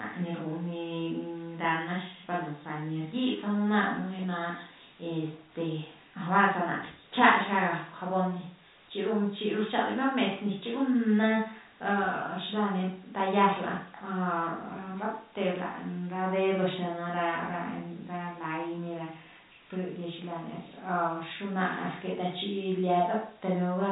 ni rga, ni-ni rana xina, bueno za ni rgib zanu nanu ni na este valna za na rcha zga jabon ni, chiru rcha doimame’zy niz chi run na xila ni talar lani, rathe lañ ra dedo xthena, ra-ra lai ni ra rthedia xini lani rxunani zque, chi giliad rathe mew